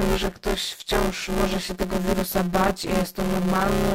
że ktoś wciąż może się tego wirusa bać i jest to normalne